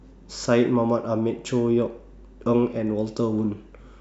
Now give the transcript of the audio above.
Syed Mohamed Ahmed Chor Yeok Eng and Walter Woon